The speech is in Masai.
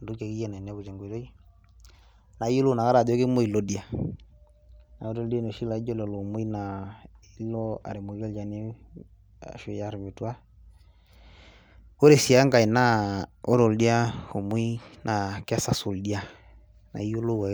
akeyie nainepu tenkoitoi naa iyiolou inakata ajo kemwoi ilo dia naa ore ildien oshi laijio lelo omuoi naa ilo aremoki olchani ashuu iyar tenkang ore sii enkae naa ore oldia omwoi naa kesasu oldia amu